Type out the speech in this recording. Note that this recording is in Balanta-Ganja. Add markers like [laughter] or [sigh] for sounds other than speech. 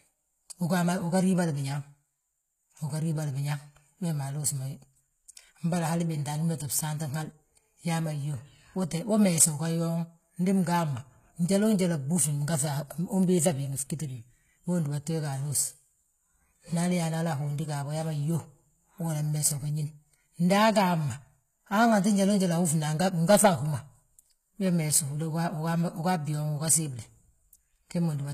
[hesitation] uga riibali biñaŋ, uga riibali biñaŋ wee ma luus ma wi. Mbolo hali binte anúmnati bsaantin hal, yaama yo, [hesitation] wo meesi uga yooŋ, ndi mgaama njaloo njal, bwúfle, [hesitation] umbiiŧa bi ngi ggítidi ma, wee dúbatu we ga aluus. Ndi hali yaana, hala a hondi ga habo, yaama yo, wo nan meese uga ñín. Nda aga hamma, han njaloo njali wi wúflini mgaŧa a wuma, we meesu, ugaa byooŋ uga siimle, gembe gdúbatu